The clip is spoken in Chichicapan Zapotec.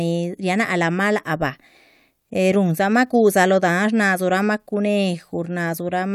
biyahnn- ruhnn-